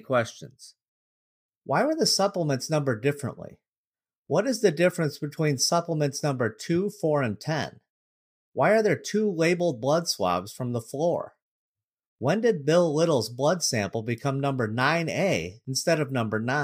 questions. Why were the supplements numbered differently? What is the difference between supplements number 2, 4, and 10? Why are there two labeled blood swabs from the floor? When did Bill Little's blood sample become number 9A instead of number 9?